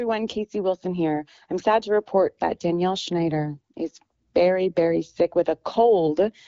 everyone. Casey Wilson here. I'm sad to report that Danielle Schneider is very, very sick with a cold,